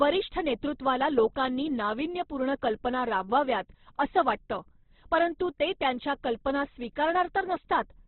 वरिष्ठ नेतृत्वाला लोकांनी नाविन्यपूर्ण कल्पना राबवाव्यात असं वाटतं परंतु ते त्यांच्या कल्पना स्वीकारणार तर नसतात